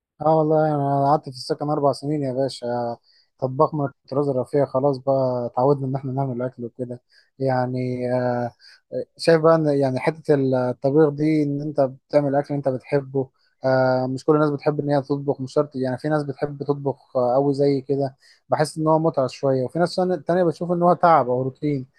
اه والله يعني انا قعدت في السكن اربع سنين يا باشا طباخ من الطراز الرفيع خلاص بقى اتعودنا ان احنا نعمل اكل وكده يعني آه، شايف بقى ان يعني حته الطبيخ دي ان انت بتعمل اكل انت بتحبه آه، مش كل الناس بتحب ان هي تطبخ مش شرط يعني في ناس بتحب تطبخ آه، قوي زي كده بحس ان هو متعه شويه وفي ناس تانية تانية بتشوف ان هو تعب او روتين